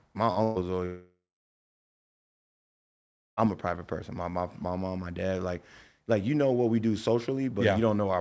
my uncle's always I'm a private person. My my my mom, my dad, like. Like you know what we do socially, but yeah. you don't know our